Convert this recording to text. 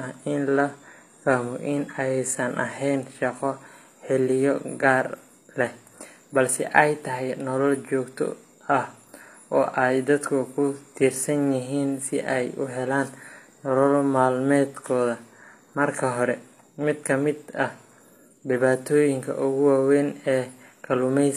ah in la fahmo in aysan ahayn shaqo xilliyo gaar ah leh, balse ay tahay nolol joogto ah oo ay dadku ku tiirsan yihiin si ay u helaan nolo maalmeedkooda. Marka hore, mid ka mid ah dhibaatooyinka ugu waaweyn ee kalluumaysiga